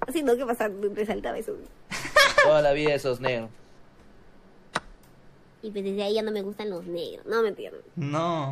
así no, que pasa, resaltaba eso. Toda la vida esos negros. Y pues desde ahí ya no me gustan los negros, no me entienden. No.